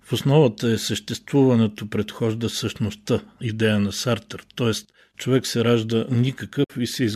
в основата е съществуването предхожда същността, идея на Сартър, т.е. човек се ражда никакъв и се